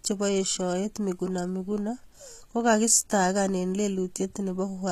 chebo eshaet Miguna Miguna kokistakan eng lelutiet nebo